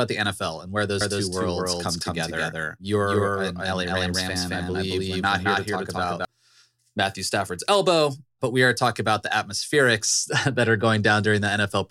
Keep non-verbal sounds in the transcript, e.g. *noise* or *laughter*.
about the NFL and where those two worlds come together. You're an LA Rams fan, I believe. We're not here to talk about Matthew Stafford's elbow, but we are talking about the atmospherics *laughs* that are going down during the NFL